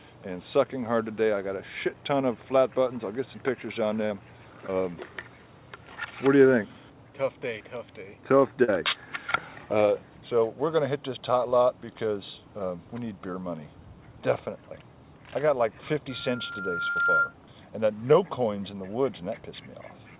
and sucking hard today. I got a shit ton of flat buttons. I'll get some pictures on them. Um, what do you think? Tough day, tough day. Tough day. Uh, so we're going to hit this tot lot because um, we need beer money, definitely. I got like 50 cents today so far, and that no coins in the woods, and that pissed me off.